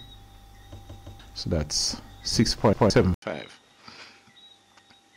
so that's 6.75